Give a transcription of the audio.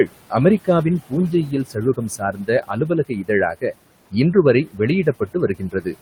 அமெரிக்காவின் பூஞ்சையியல் சழுகம் சார்ந்த அலுவலக இதழாக இன்று வரை வெளியிடப்பட்டு வருகின்றது.